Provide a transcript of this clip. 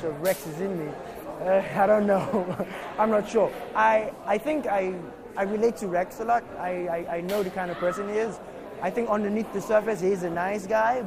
of Rex is in me? Uh, I don't know. I'm not sure. I, I think I, I relate to Rex a lot. I, I, I know the kind of person he is. I think underneath the surface, he's a nice guy,